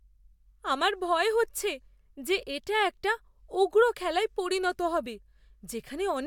আমার ভয় হচ্ছে যে এটা একটা উগ্র খেলায় পরিণত হবে যেখানে